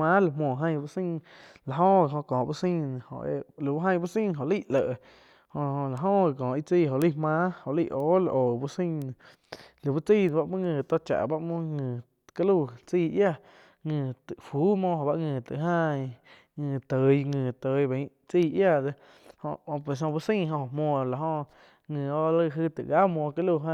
máh lá muoh ain úh sain lá oh gi oh có uh sain jo lau ain uh sain jó laih léh jo-jo lá oh gi kó ih tsai oh lai máh jo lai hóh lá hóh úh sain lau chái ba muoh ngi tó cha bá muo ngi ca lau chai yia ngi taí fu muoh oh báh ngi taih ain ngi toi ngi toi bain chaí yia de ho oh uh sain jó oj muoh oh ngi oh lai aig ga muo calau